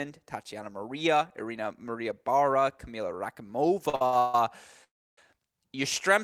Tatiana Maria, Irina Maria Bara, Kamilla Rakhimova. Yastremska